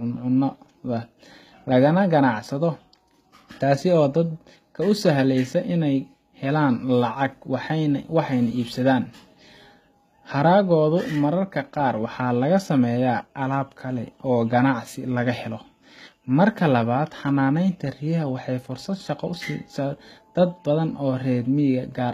cuno, lagana ganacsado, taas oo dadka u sahleysa inay lacag helaan, waxna iibsadaan. Haraggoodana mararka qaar waxaa laga sameeyaa alaab kale oo ganacsi laga helo. Marka labaad, xanaaneynta riyaha waxay fursad shaqo u sisaa dad badan oo reer miyi ah, gaar